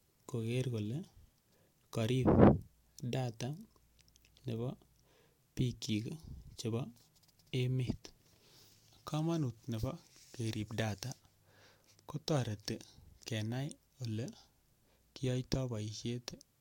koger kole karipok data chepo piik chik chepo emet komanut nepo kerip data kotoreti kenay ole kiyoytoy boisiet